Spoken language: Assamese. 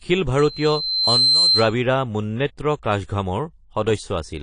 নিখিল ভাৰতীয় অন্ন দ্ৰাবিড় মুন্নেত্ৰ কাঝগামৰ সদস্য আছিল।